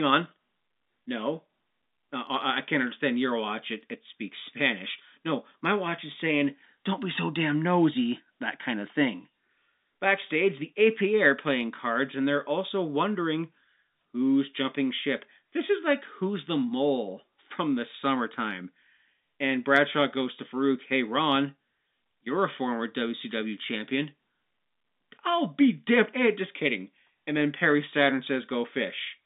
on. No. Uh, I can't understand your watch. It, it speaks Spanish. No, my watch is saying, don't be so damn nosy, that kind of thing. Backstage, the APA are playing cards, and they're also wondering who's jumping ship. This is like who's the mole from the summertime. And Bradshaw goes to Faarooq, hey, Ron, you're a former WCW champion. I'll be damned. Hey, just kidding and then Perry Saturn says, Go fish.